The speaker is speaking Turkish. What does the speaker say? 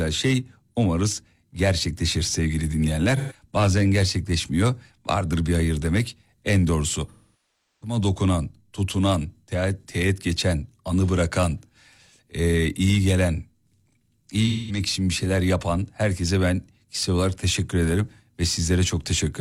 şey umarız gerçekleşir sevgili dinleyenler. Bazen gerçekleşmiyor, vardır bir hayır demek en doğrusu. dokunan, tutunan, teğet, teğet geçen, anı bırakan, e, iyi gelen, iyi için bir şeyler yapan herkese ben kişisel olarak teşekkür ederim. Ve sizlere çok teşekkür